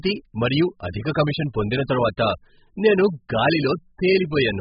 మరియు అధిక కమిషన్ పొందిన తరువాత, నేను గాలిలో తేలిపోయాను.